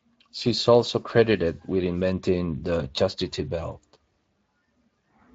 She is also credited with inventing the chastity belt.